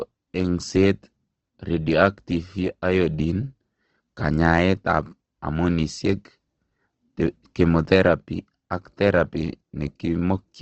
eng'seet, radioactive iodine, kanyaeet ab hormonisiek, chemoteraphy ak teraphy nekimokyinkee